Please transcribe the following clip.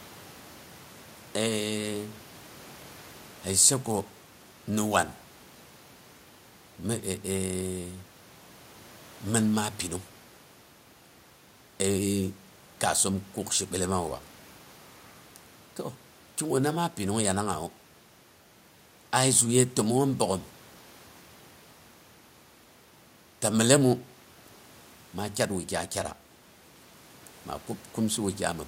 si she ko ni wan mi maa pinung kaasom kuk shibillom to ki guna maa pinung yanangngawu, a zuye təmangngoom boggloom ta millomu, ma kyat wukyai kyatra, ma kub kumsi wukyai mi